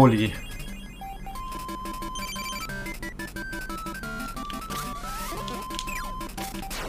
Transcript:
moly.